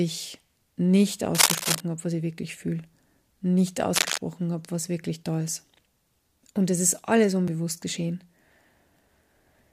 ich nicht ausgesprochen habe, was ich wirklich fühle. Nicht ausgesprochen habe, was wirklich da ist. Und es ist alles unbewusst geschehen.